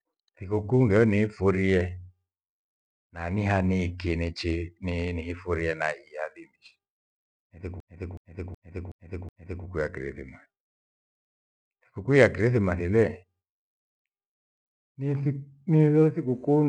Sikukuu ngheyo niifurie, nanihaniiki nichi- ni- nifurie naiadhimisha ni sikukuu ya Krisimasi. Sikukuu ya krisimasi lee ni iile thikukuu